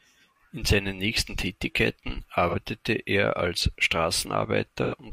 In seinen nächsten Tätigkeiten arbeitete er als Straßenarbeiter und